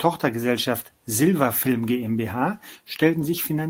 Tochtergesellschaft "Silva-Film GmbH" stellten sich